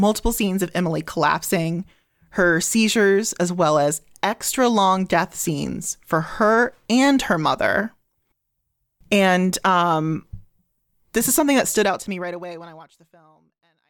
multiple scenes of Emily collapsing, her seizures as well as extra long death scenes for her and her mother. And um this is something that stood out to me right away when I watched the film. And I